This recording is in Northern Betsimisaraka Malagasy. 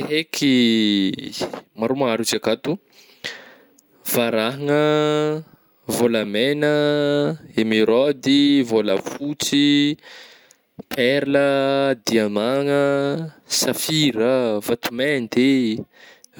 haiky maromaro izy akato varahigna, vôlamegna, emerôdy, vôlafotsy, perla, diamagna ah, safira ah, vatomainty eh,